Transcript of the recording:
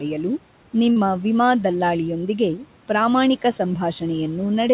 ಪಡೆಯಲು ನಿಮ್ಮ ವಿಮಾ ದಲ್ಲಾಳಿಯೊಂದಿಗೆ ಪ್ರಾಮಾಣಿಕ ಸಂಭಾಷಣೆಯನ್ನು